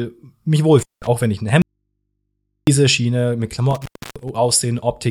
mich wohlfühlen. Auch wenn ich ein Hemd diese Schiene mit Klamotten, Aussehen, Optik,